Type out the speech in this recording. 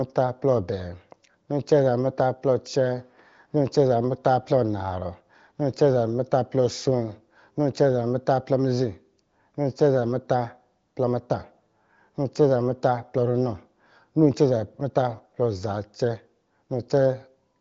muta plɔ abɛɛ, runo asoo ɔsɔ̄ zabɛ muta plɔ acɛɛ, runo asoo ɔsɔ̄ zabɛ muta plɔ anan, runo asoo ɔsɔ̄ zabɛ muta plɔ runo asoo ɔsɔ̄ zabɛ muta plɔ mizi, runo asoo ɔsɔ̄ zabɛ muta plɔ muta, runo asoo ɔsɔ̄ zabɛ muta plɔ runɔ, runo asoo ɔsɔ̄ zabɛ muta plɔ zacɛ, runo asoo